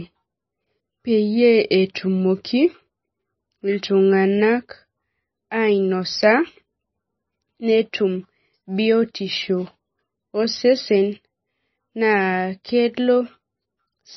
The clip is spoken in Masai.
peyie etumoki iltung'anak ainosa netum biotisho osesen naa kelo